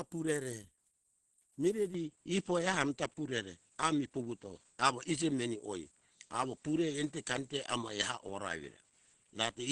pure re mireri ifoi amta purere ami puvuto awo iji oi awo pure ente kante amo ah ora evira ate